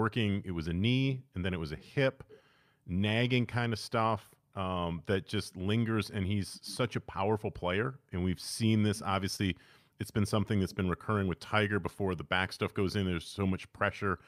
working. It was a knee, and then it was a hip, nagging kind of stuff um, that just lingers. And he's such a powerful player, and we've seen this obviously. It's been something that's been recurring with Tiger before the back stuff goes in. There's so much pressure